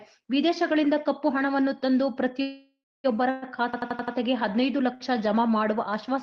ವಿದೇಶಗಳಿಂದ ಕಪ್ಪು ಹಣವನ್ನು ತಂದು ಪ್ರತಿಯೊಬ್ಬರ ಖಾತೆಗೆ ಹದಿನೈದು ಲಕ್ಷ ಜಮಾ ಮಾಡುವ ಆಶ್ವಾಸನೆ